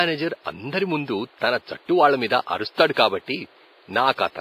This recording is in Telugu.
మేనేజర్ అందరి ముందు తన జట్టు వాళ్ళ మీద అరుస్తాడు కాబట్టి నాకు